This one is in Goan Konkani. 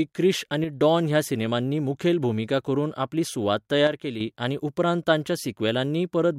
क्रिश आनी डॉन ह्या सिनेमांनी मुखेल भुमिका करून आपली सुवात तयार केली आनी उपरांत तांच्या सिक्वेलांनीय परत